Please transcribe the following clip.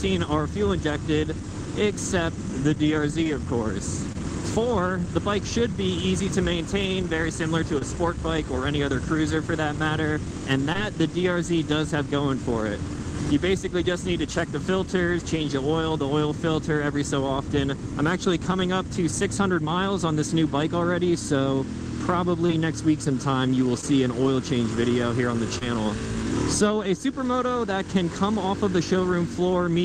are fuel injected, except the DRZ, of course. Four, the bike should be easy to maintain, very similar to a sport bike or any other cruiser for that matter, and that the DRZ does have going for it. You basically just need to check the filters, change the oil, the oil filter every so often. I'm actually coming up to 600 miles on this new bike already, so probably next week sometime you will see an oil change video here on the channel. So a supermoto that can come off of the showroom floor